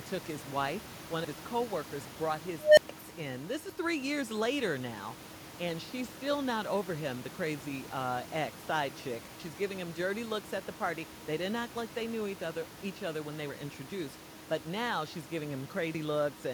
took his wife. One of his coworkers brought his ex in. This is three years later now, and she's still not over him, the crazy uh, ex side chick. She's giving him dirty looks at the party. They didn't act like they knew each other, each other when they were introduced, but now she's giving him crazy looks